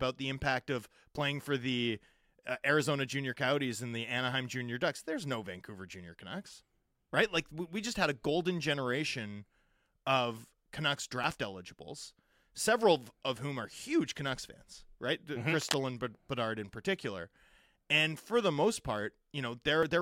about the impact of playing for the uh, Arizona Junior Coyotes and the Anaheim Junior Ducks. There's no Vancouver Junior Canucks, right? Like we, just had a golden generation of Canucks draft eligibles, several of, of whom are huge Canucks fans, right? Mm-hmm. Crystal and Bedard in particular. And for the most part, you know, their their